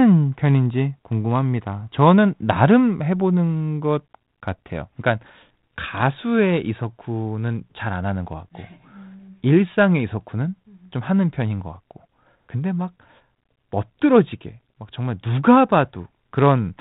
편인지 궁금합니다. 저는 나름 해보는 것 같아요. 그러니까 가수의 이석훈은 잘 안 하는 것 같고, 네. 일상의 이석훈은 음. 좀 하는 편인 것 같고, 근데 막 멋들어지게, 막 정말 누가 봐도 그런